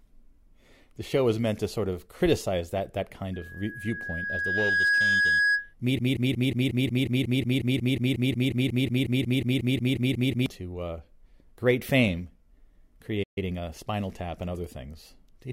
the show was meant to sort of criticize that that kind of re- viewpoint as the world was changing. Meathead to uh, great fame, creating uh, Spinal Tap and other things. He